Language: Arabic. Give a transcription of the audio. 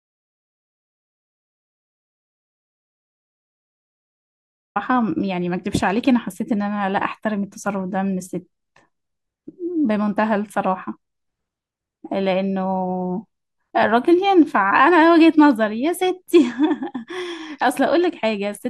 حقيقه الصراحه يعني ما اكدبش عليكي انا حسيت ان انا لا احترم التصرف ده من الست بمنتهى الصراحه لأنه الراجل ينفع أنا وجهة نظري يا ستي أصل أقول لك حاجة الست